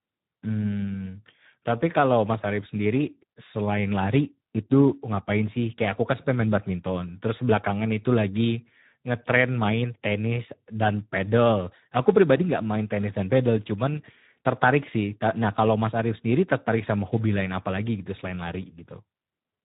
Hmm, tapi kalau Mas Arif sendiri selain lari itu ngapain sih? Kayak aku kan suka main badminton. Terus belakangan itu lagi ngetren main tenis dan pedal. Aku pribadi nggak main tenis dan pedal, cuman tertarik sih. Ta- Nah, kalau Mas Arif sendiri tertarik sama hobi lain apa lagi gitu selain lari gitu?